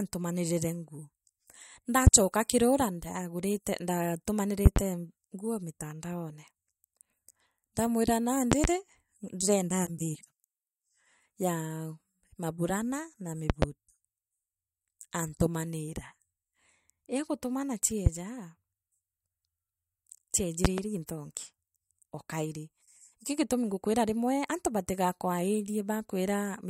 antamaninire nguu, ndaachoka kiri uria nda ndagurite ndatuimanirite nguu mitandaone. Ndamwira nandi rii ndirienda mbira, yaa maburana na miguuto, aantumaniraa. Eeegutumana chie jaa, chiejire irii inthongi okairi ikio gitumi ngukwira rimwe antu batiga kwairie baakwiria